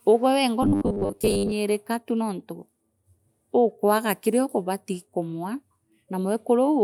uwe wengwa nukwigua ukiinyirika tu nontu ukwaga kiriakubati kumwaa naa mwekuru uu